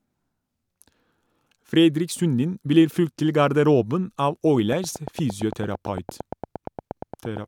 Fredrik Sundin blir fulgt til garderoben av Oilers' fysioterapeut.